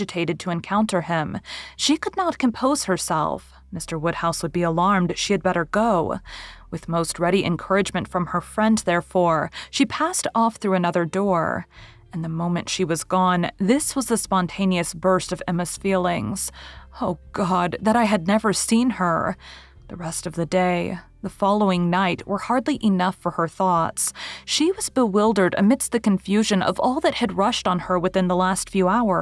agitated to encounter him. She could not compose herself. Mr. Woodhouse would be alarmed. She had better go. With most ready encouragement from her friend, therefore, she passed off through another door. And the moment she was gone, this was the spontaneous burst of Emma's feelings. Oh God, that I had never seen her! The rest of the day, the following night, were hardly enough for her thoughts. She was bewildered amidst the confusion of all that had rushed on her within the last few